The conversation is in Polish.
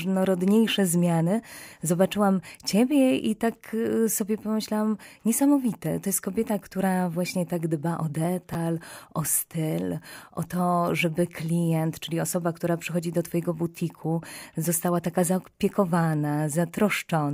najróżnorodniejsze zmiany, zobaczyłam ciebie i tak y, sobie pomyślałam, niesamowite, to jest kobieta, która właśnie tak dba o detal, o styl, o to, żeby klient, czyli osoba, która przychodzi do twojego butiku, została taka zaopiekowana, zatroszczona.